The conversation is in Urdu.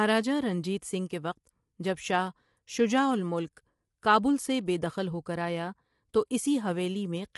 مہاراجا رنجیت سنگھ کے وقت جب شاہ شجاع الملک کابل سے بے دخل ہو کر آیا تو اسی حویلی میں